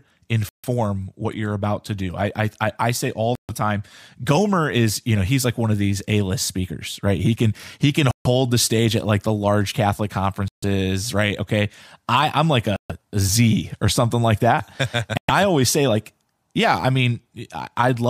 inform what you're about to do. I I I say all the time, Gomer is you know he's like one of these A list speakers, right? He can he can hold the stage at like the large Catholic conferences, right? Okay, I I'm like a Z or something like that, and I always say like yeah, I mean, I'd